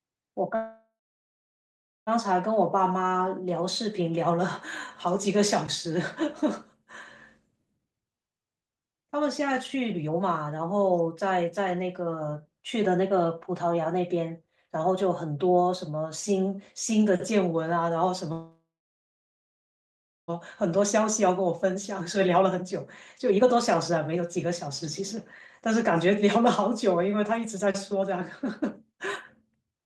我刚才跟我爸妈聊视频，聊了 好几个小时。他们现在去旅游嘛，然后在在那个去的那个葡萄牙那边，然后就很多什么新新的见闻啊，然后什么很多消息要跟我分享，所以聊了很久，就一个多小时啊，没有几个小时其实，但是感觉聊了好久，因为他一直在说这样。